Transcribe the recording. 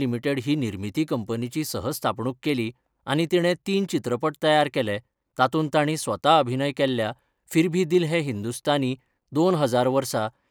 unlimited ही निर्मिती कंपनीची सह स्थापणूक केली आनी तिणें तीन चित्रपट तयार केले, तातूंत तांणी स्वता अभिनय केल्ल्या फिर भी दिल है हिंदुस्तानी दोन हजार वर्सा